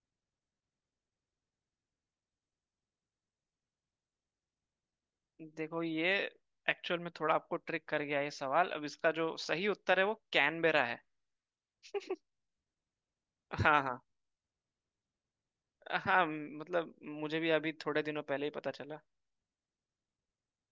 देखो ये एक्चुअल में थोड़ा आपको ट्रिक कर गया ये सवाल अब इसका जो सही उत्तर है वो कैनबेरा है हाँ हाँ हाँ मतलब मुझे भी अभी थोड़े दिनों पहले ही पता चला